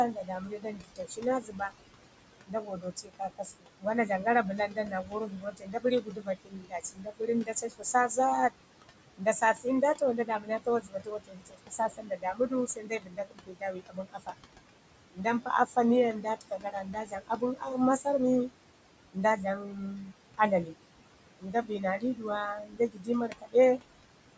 nda damu du dan da taushi naa zəba nda godoti kaakasku, wana dlamun gara bəlan, ndan naa gorro zəba wate nda ɓəri gudu vakin daaci nda ɓari gudu vakin daaci nda ɓarin nda cacpi saasaɗ nda nda damu naa tawas jəba tən mate nda cacpi saasaɗ nda damu du se nda ivu ndak daami abən afa. Nda mpa afa niya nda təka gara, nda dlam abən masarrmi nda dlan alale, nda vəyi naa riduwa, ndaji naa mar kaɗe,